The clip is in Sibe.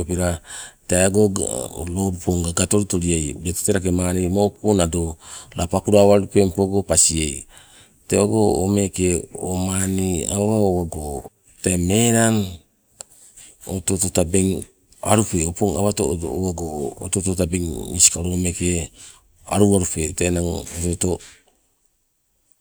nagopela teego loluponga gatoli toliai, ule tete lake maani mokopo nado la pakulawalupengpogo pasiei. Tewago o meeke maani awa owago tee melang oto oto tabeng alupe opong awato owago oto oto tabeng iskalo meeke aluwalupe tee enang oto oto,